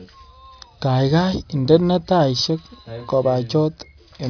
Gaigai indene taishek kobachot